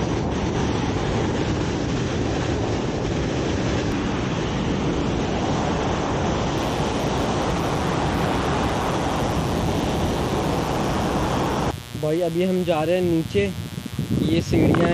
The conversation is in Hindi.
भाई अभी हम जा रहे हैं नीचे ये सीढ़ियाँ